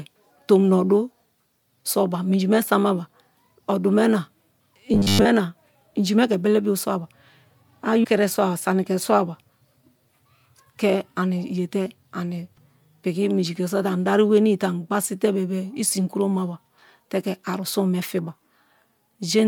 tomina odu siba minjin me samaba odu ni na inji mena inji ne ke bele me bio swaba ayo kiri swaba sani kiri swaba ke ani ye te ani piki minji ke swate ani dari wenii ani gbasi te bebe-e i sin kuromaba te ke ani sun me fiba jein